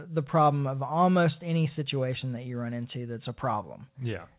the problem of almost any situation that you run into that's a problem yeah